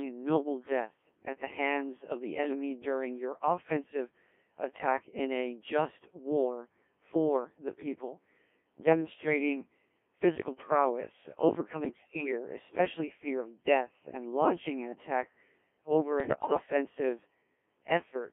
noble death at the hands of the enemy during your offensive attack in a just war for the people, demonstrating physical prowess, overcoming fear, especially fear of death, and launching an attack over an offensive effort